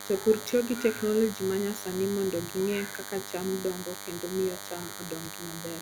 Jopur tiyo gi teknoloji ma nyasani mondo ging'e kaka cham dongo kendo miyo cham odongi maber.